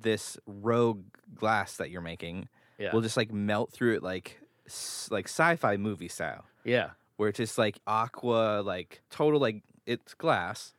this rogue glass that you're making yeah. will just like melt through it like like sci-fi movie style. Yeah, where it's just like aqua, like total like it's glass,